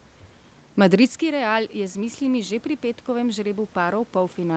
Madridski Real je z mislimi že pri petkovem žrebu parov polfinala.